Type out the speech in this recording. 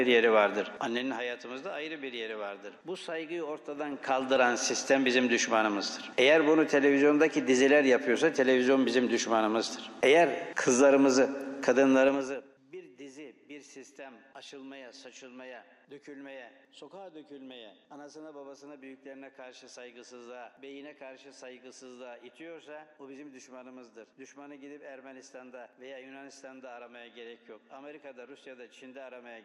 bir yeri vardır. Annenin hayatımızda ayrı bir yeri vardır. Bu saygıyı ortadan kaldıran sistem bizim düşmanımızdır. Eğer bunu televizyondaki diziler yapıyorsa televizyon bizim düşmanımızdır. Eğer kızlarımızı kadınlarımızı bir dizi, bir sistem açılmaya, saçılmaya, dökülmeye, sokağa dökülmeye, anasına babasına büyüklerine karşı saygısızlığa, beyine karşı saygısızlığa itiyorsa o bizim düşmanımızdır. Düşmanı gidip Ermenistan'da veya Yunanistan'da aramaya gerek yok. Amerika'da, Rusya'da, Çin'de aramaya